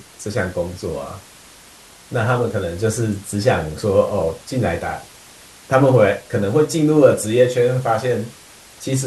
这项工作啊。那他们可能就是只想说，哦，进来打，他们会可能会进入了职业圈，发现其